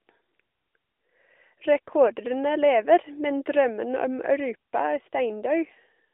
Rekordene lever, men drømmen om Europa er steindau.